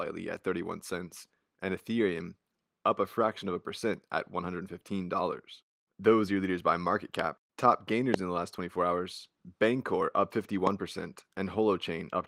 slightly at 31 cents, and Ethereum up a fraction of a percent at $115. Those are your leaders by market cap. Top gainers in the last 24 hours Bancor up 51%, and Holochain up